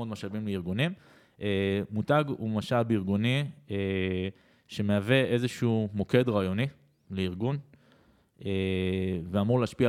מאוד משאבים לארגונים. אה, מותג הוא משאב ארגוני שמהווה איזשהו מוקד רעיוני לארגון, ואמור להשפיע